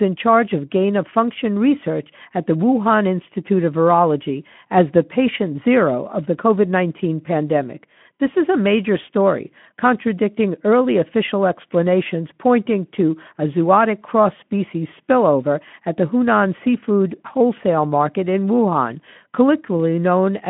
in charge of gain of function research at the Wuhan Institute of Virology, as the patient zero of the COVID 19 pandemic. This is a major story, contradicting early official explanations pointing to a zoonotic cross species spillover at the Hunan seafood wholesale market in Wuhan, colloquially known as